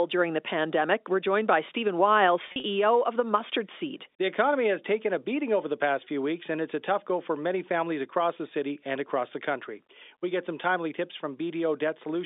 during the pandemic. We're joined by Stephen Wile, CEO of the Mustard Seed. The economy has taken a beating over the past few weeks, and it's a tough go for many families across the city and across the country. We get some timely tips from BDO Debt Solutions